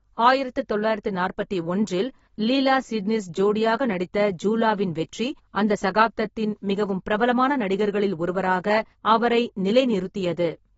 ஆயிரத்து தொள்ளாயிரத்தி நாற்பத்தி ஒன்றில் லீலா சிட்னிஸ் ஜோடியாக நடித்த ஜூலாவின் வெற்றி, அந்த சகாப்தத்தின் மிகவும் பிரபலமான நடிகர்களில் ஒருவராக அவரை நிலைநிறுத்தியது.